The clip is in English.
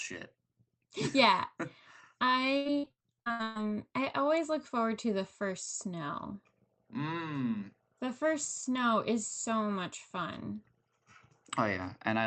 shit. Yeah. I um I always look forward to the first snow. Mm. The first snow is so much fun. Oh yeah, and I